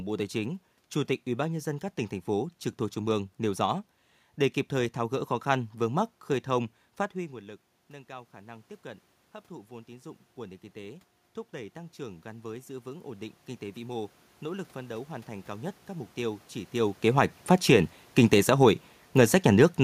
Bộ Tài chính, Chủ tịch Ủy ban nhân dân các tỉnh thành phố trực thuộc trung ương nêu rõ, để kịp thời tháo gỡ khó khăn, vướng mắc, khơi thông, phát huy nguồn lực, nâng cao khả năng tiếp cận, hấp thụ vốn tín dụng của nền kinh tế, thúc đẩy tăng trưởng gắn với giữ vững ổn định kinh tế vĩ mô, nỗ lực phấn đấu hoàn thành cao nhất các mục tiêu, chỉ tiêu, kế hoạch phát triển kinh tế xã hội, ngân sách nhà nước